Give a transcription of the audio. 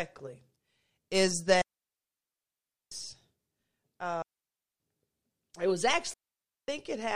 correctly, is that days, um, it was actually think it